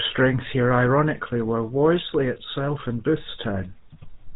strength here ironically were Worsley itself and Boothstown.